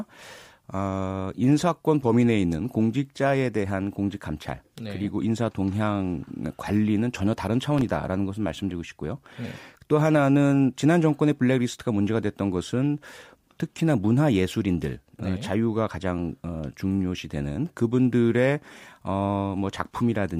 어, 인사권 범위 내에 있는 공직자에 대한 공직 감찰 네. 그리고 인사 동향 관리는 전혀 다른 차원이다라는 것을 말씀드리고 싶고요. 네. 또 하나는 지난 정권의 블랙리스트가 문제가 됐던 것은 특히나 문화 예술인들 어, 네. 자유가 가장 어, 중요시되는 그분들의 어, 뭐 작품이라든지